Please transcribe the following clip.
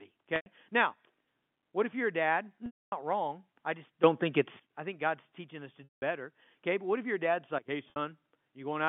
okay? Now, what if you're a dad? This not wrong. I just don't think it's, I think God's teaching us to better, okay? But what if your dad's like, hey, son, you going